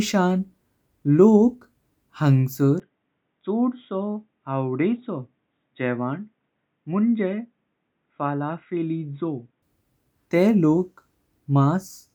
देशान लोक हांगर सोडसो आवडेचो। जेवन मुनजे फालाफलजो तेह लोक मास